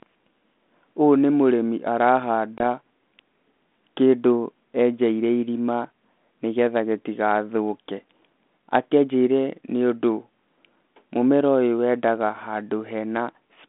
Ũyũ nĩ mũrĩmi arahanda kĩndũ enjeire irima, nĩ getha gĩtigathũke. Akĩenjeire nĩ ũndũ mũmera ũyũ wendaga handũ